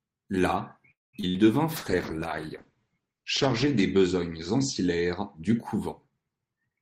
Là, il devint Frère lai, chargé des besognes ancillaires du couvent.